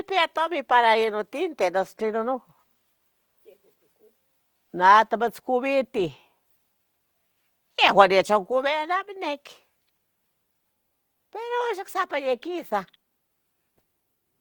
nipia tomin para inon tinteh, nosu tlenon non, na tomitzcuvitih. yehvan nechoncouiah, neh amo nequi pero, axon ocsepa ya quisah